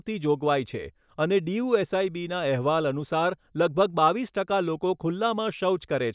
જોગવાઈ છે અને ડીયુએસઆઈબીના અહેવાલ અનુસાર લગભગ બાવીસ ટકા લોકો ખુલ્લામાં શૌચ કરે